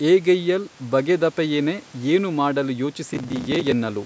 ಏಗೆಯ್ಯಲ್ ಬಗೆದಪೆಯೆನೆ ಏನು ಮಾಡಲು ಯೋಚಿಸಿದ್ದೀಯೆ ಎನ್ನಲು